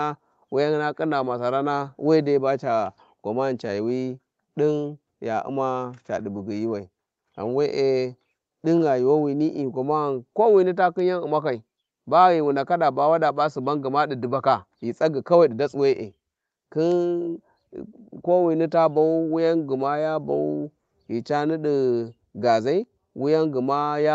wuyang Pahina masarana we de bacha gwanzani a juuwied in -ja urma cadi bugyi ymuwai ghan were dingha juuwawimi gwamani, kawini ta khin yan ulmakai ba ghi wu ndales ofa ba wada pa suban gma di dubaka ghi tsagyi kawai di daksı were khin, kawini ya bau wuyan gma ya bau ghi cani di gazai wuyan gma ya